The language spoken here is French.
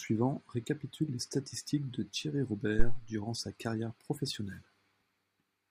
suivant récapitule les statistiques de Thierry Robert durant sa carrière professionnelle.